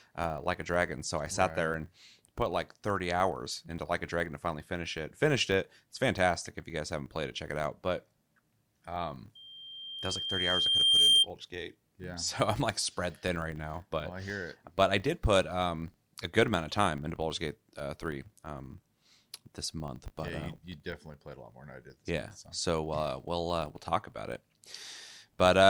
uh, Like a Dragon. So I sat right. there and put like 30 hours into Like a Dragon to finally finish it. Finished it. It's fantastic. If you guys haven't played it, check it out. But um, that was like 30 hours I could have put into Baldur's Gate. Yeah. So I'm like spread thin right now. But oh, I hear it. But I did put um, a good amount of time into Baldur's Gate uh, 3. Um, this month, but yeah, you, uh, you, definitely played a lot more than I did. yeah, month, so, so uh, we'll uh, we'll talk about it. But